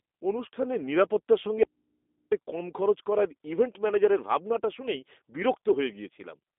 অনুষ্ঠানের নিরাপত্তার সঙ্গে কম খরচ করার ইভেন্ট ম্যানেজারের ভাবনাটা শুনেই বিরক্ত হয়ে গেছিলাম।